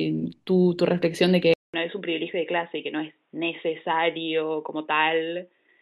tu, tu reflexión de que, bueno, es un privilegio de clase y que no es necesario como tal,